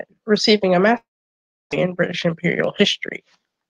receiving a master's in British imperial history.